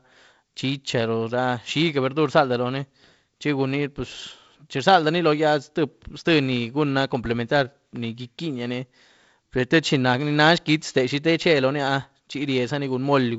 chicarroo, ra xiga berdur rzaldaloon chi gun ni puz, chi rzaldani loníà ztïé-ztïé ni guna complementar ni gyíquinyíaní, per te chi nan nahzh quiítzy, te zhié che loníah chi ríezaní cun moly